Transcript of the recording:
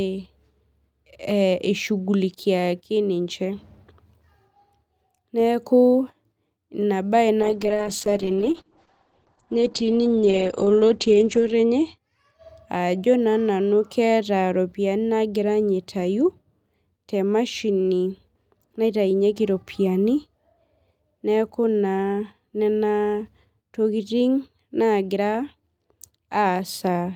peyieishugulikiaki ninche neaku inabae nagira aasa tene netii oloti enchoto enye ajo keeta ropiyani nagira aitau temashini naitaunyeki ropiyani neaku nona tokitin nagira aasa